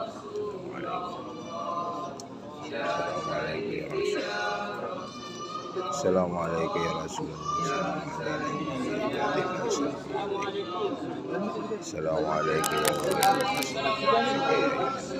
رسول الله السلام عليك يا رسول الله السلام عليك يا رسول الله السلام عليك يا رسول الله